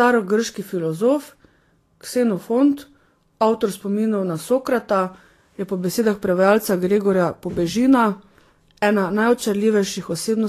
Starogrški filozof Ksenofont, avtor Spominov na Sokrata, je po besedah prevajalca Gregorja Pobežina ena najočarljivejših osebnosti